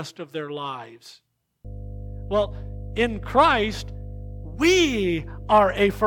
rest of their lives. Well, in Christ, we are a